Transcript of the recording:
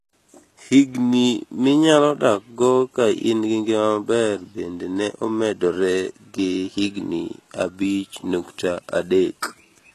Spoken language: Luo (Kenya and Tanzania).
Higni minyalo dakgo ka in gi ngima maber bende ne omedore gi higni 6.3.